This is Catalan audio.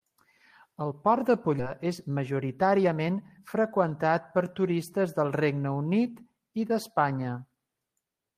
El Port de Pollença és majoritàriament freqüentat per turistes del Regne Unit i d'Espanya.